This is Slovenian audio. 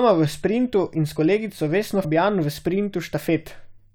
v sprintu in s kolegico Vesno Fabjan v sprintu štafet.